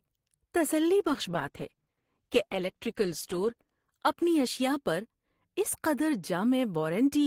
تسلی بخش بات ہے کہ الیکٹریکل اسٹور اپنی اشیاء پر اس قدر جامع وارنٹی